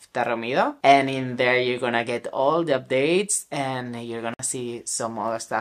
Terra Humida and in there you're gonna get all the updates and you're gonna see some other stuff